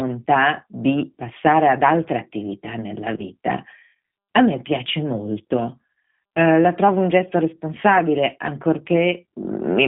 volontà di passare ad altre attività nella vita a me piace molto. Eh, la trovo un gesto responsabile, ancorché mh,